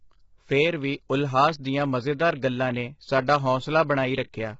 ਫੇਰ ਵੀ ਉਲਹਾਸ ਦੀਆਂ ਮਜ਼ੇਦਾਰ ਗੱਲਾਂ ਨੇ ਸਾਡਾ ਹੌਂਸਲਾ ਬਣਾਈ ਰੱਖਿਆ.